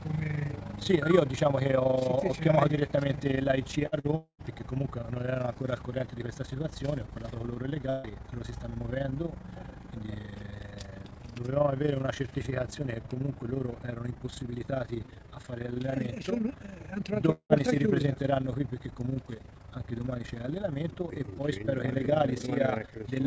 come sì, io diciamo che ho, sì, ho chiamato hai... direttamente l'AIC a Roma perché comunque non erano ancora al corrente di questa situazione, ho parlato con loro legali, loro si stanno muovendo, quindi eh, dovevamo avere una certificazione che comunque loro erano impossibilitati a fare l'allenamento. Eh, sono, eh, Domani si ripresenteranno qui perché comunque anche domani c'è l'allenamento e poi spero che i legali sia